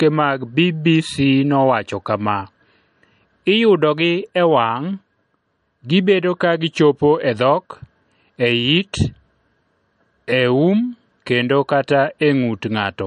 mag BBC nowacho kama: “Iyudogi e wang’ wang’, gibedo ka gichopo e dhok, e it, e um kendo kata e ng’ut ng’ato.”